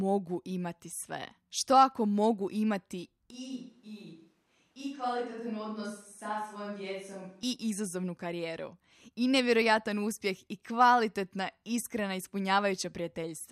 mogu imati sve? Što ako mogu imati i i i kvalitetan odnos sa svojom djecom i izazovnu karijeru i nevjerojatan uspjeh i kvalitetna, iskrena, ispunjavajuća prijateljstva